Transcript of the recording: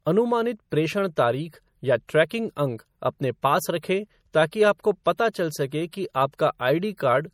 अनुमानित प्रेषण तारीख या ट्रैकिंग अंक अपने पास रखें ताकि आपको पता चल सके कि आपका आईडी कार्ड